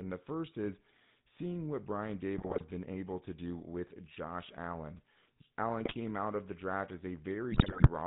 And the first is seeing what Brian Daboll has been able to do with Josh Allen. Allen came out of the draft as a very, very raw